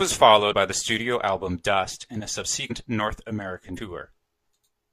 was followed by the studio album "Dust" and a subsequent North American tour.